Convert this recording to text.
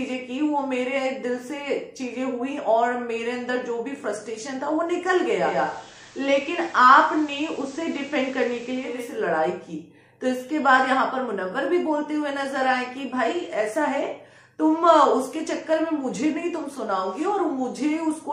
चीजें की वो मेरे दिल से चीजें हुई और मेरे अंदर जो भी फ्रस्ट्रेशन था वो निकल गया लेकिन आपने उसे डिफेंड करने के लिए मेरे से लड़ाई की तो इसके बाद यहाँ पर मुनवर भी बोलते हुए नजर आए कि भाई ऐसा है तुम उसके चक्कर में मुझे नहीं तुम सुनाओगी और मुझे उसको